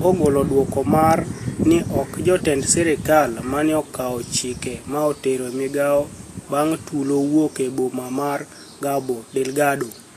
ogolo duoko mar nii ok jotenid sirkal mani e okao chick mar tero migao banig tulo wuok e boma mar Cabo Delgado.